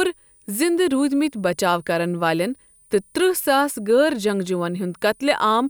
زندٕ رودۍمٕتۍ بَچاو کرن والٮ۪ن تہٕ ترٛہ ساس غٲر جنگجووَن ہنٛد قتلہ عام